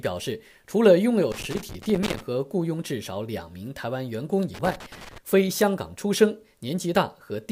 表示，除了拥有实体店面和雇佣至少两名台湾员工以外，非香港出生、年纪大和低